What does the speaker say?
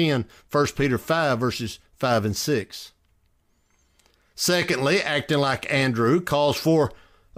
10, 1 Peter 5, verses 5 and 6. Secondly, acting like Andrew calls for a